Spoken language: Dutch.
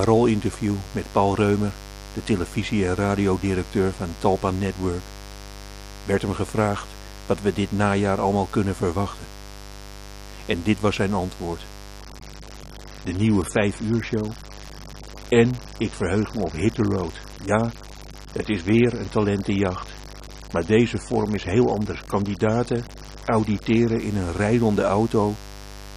paroolinterview met Paul Reumer, de televisie- en radiodirecteur van Talpa Network, werd hem gevraagd wat we dit najaar allemaal kunnen verwachten. En dit was zijn antwoord. De nieuwe vijf uur show. En ik verheug me op Hit the Road. Ja, het is weer een talentenjacht. Maar deze vorm is heel anders. Kandidaten auditeren in een rijdende auto.